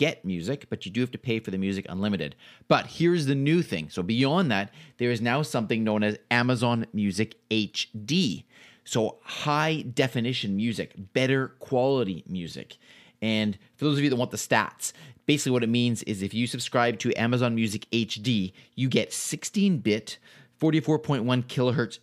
get music, but you do have to pay for the music unlimited. But here's the new thing. So, beyond that, there is now something known as Amazon Music HD. So, high definition music, better quality music. And for those of you that want the stats, basically what it means is if you subscribe to Amazon Music HD, you get 16 bit 44.1 kilohertz